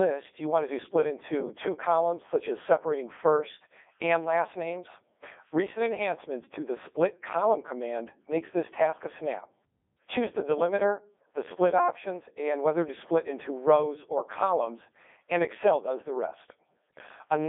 list you wanted to split into two columns, such as separating first and last names? Recent enhancements to the split column command makes this task a snap. Choose the delimiter the split options, and whether to split into rows or columns, and Excel does the rest.